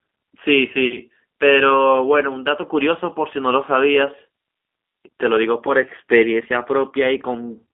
sí, sí. Pero bueno, un dato curioso por si no lo sabías, te lo digo por experiencia propia y con